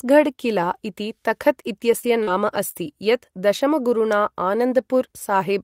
केस्गढ् किला इति तखत् इत्यस्य नाम अस्ति यत् दशमगुरुणा आनन्द्पुर् साहिब्